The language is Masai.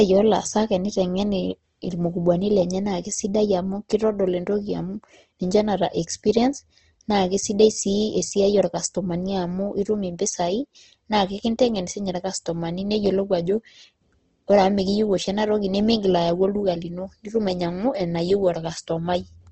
oolaasak tenitengen irmukubwani lenye naa kesidai amu kitodol entoki amu ninche oota experience sidai sii esiai ircustomani amu keeta mpisai naa kiteng'eni since ircustomani niyiolou ajo ore amu mekiyieu oshi ena toki nemintoki ayau olduka lino nitum ainyiang'u enayieu orcustomai.